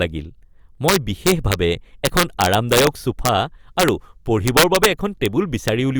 লাগিল! মই বিশেষভাৱে এখন আৰামদায়ক ছোফা আৰু পঢ়িবৰ বাবে এখন টেবুল বিচাৰি